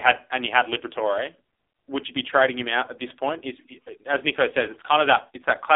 had and you had Liberatore, would you be trading him out at this point? Is as Niko says, it's kind of that it's that